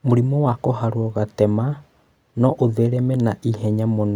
Mũrimũ wa kũharwo gatema no ũthereme na ihenya mũno